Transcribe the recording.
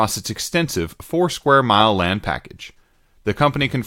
its extensive four square mile land package. The company